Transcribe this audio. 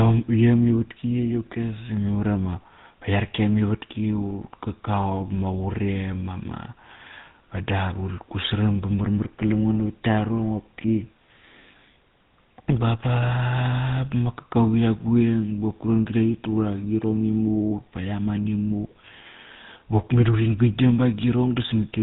ama ivatki yekt qopkias imemar vora ma yarki ama ivatki ivut kakao, ma qurem mama dak urit kusaram ba marmar kalamut navat ktia rong qopki. Baba bama kakauqi ya guveng bopki ron-gri aiut dura girong imuk. Paiaman imuk, bopki meda urit bogiam ba girong.